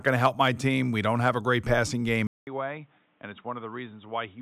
going to help my team. We don't have a great passing game anyway. And it's one of the reasons why he